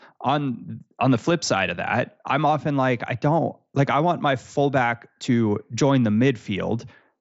On on the flip side of that, I'm often like I don't like I want my fullback to join the midfield.